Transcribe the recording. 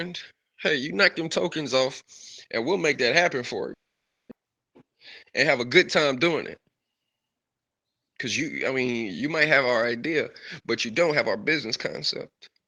Hey, you knock them tokens off, and we'll make that happen for And have a good time doing it. Cause you, I mean, you might have our idea, but you don't have our business concept.